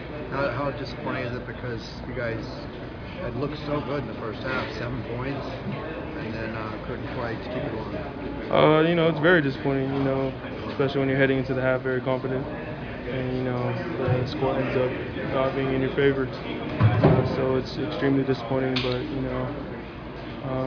How, how disappointing is it because you guys had looked so good in the first half, seven points, and then uh, couldn't quite keep it going? Uh, you know, it's very disappointing. You know, especially when you're heading into the half very confident and you know the score ends up not being in your favor. Uh, so it's extremely disappointing, but you know, um,